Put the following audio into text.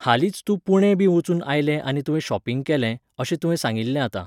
हालींच तूं पुणें बी वचून आयलें आनी तुवें शॉपिंग केलें, अशें तुवें सांगिल्लें आतां.